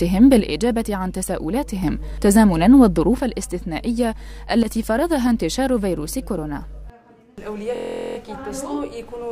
بالإجابة عن تساؤلاتهم تزامنا والظروف الاستثنائية التي فرضها انتشار فيروس كورونا الاولياء كيتصلوا يكونوا